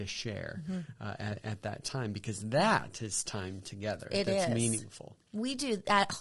to share mm-hmm. uh, at, at, that time because that is time together. It that's is. meaningful. We do at